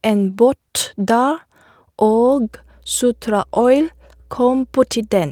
en båt der, og "Sotraoil" kom borti den.